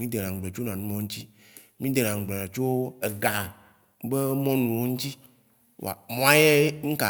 Mi de nu gbe tso na numɔ wo ŋtsi. Mí de na nu gble tso ega be mɔnu wo ŋtsi. Wa- mɔa ye ŋka